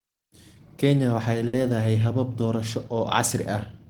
Kenya waxay leedahay habab doorasho oo casri ah.